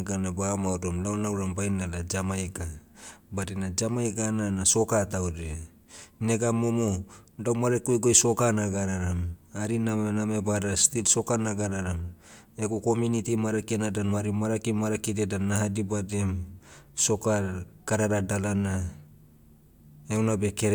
negana bamaodom lau nauram bainala jamaica. Badina jamaica nana soccer taudia. Nega momo, lau marakuegue soccer nagadaram. Hari nama name bada still soccer nagadaram. Egu community marakina dan mari maraki marakidia dan naha dibadiam, soccer, kadara dalana. Heuna beh